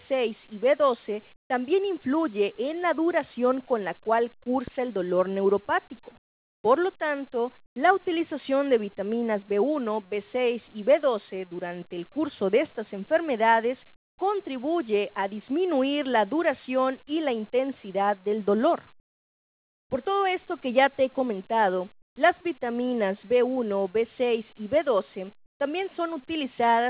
B6 y B12 también influye en la duración con la cual cursa el dolor neuropático. Por lo tanto, la utilización de vitaminas B1, B6 y B12 durante el curso de estas enfermedades contribuye a disminuir la duración y la intensidad del dolor. Por todo esto que ya te he comentado, las vitaminas B1, B6 y B12 también son utilizadas